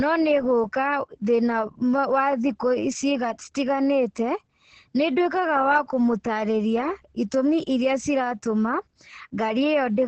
no nĩgũka thĩna wa thikũ ici citiganĩte, nĩnduĩkaga wa kũmũtarĩria, itumi iria ciratũma, ngari ĩyo